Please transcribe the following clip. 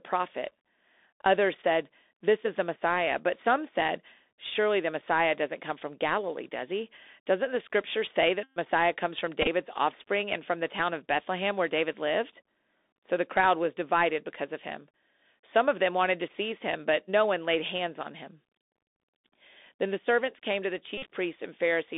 prophet. Others said, This is the Messiah. But some said, Surely the Messiah doesn't come from Galilee, does he? Doesn't the scripture say that Messiah comes from David's offspring and from the town of Bethlehem where David lived? So the crowd was divided because of him. Some of them wanted to seize him, but no one laid hands on him. Then the servants came to the chief priests and Pharisees,